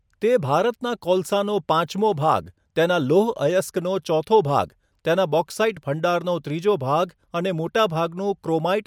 તે ભારતના કોલસાનો પાંચમો ભાગ, તેના લોહ અયસ્કનો ચોથો ભાગ, તેના બોક્સાઈટ ભંડારનો ત્રીજો ભાગ અને મોટાભાગનું ક્રોમાઈટ